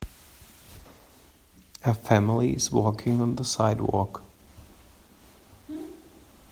A family is walking on the sidewalk.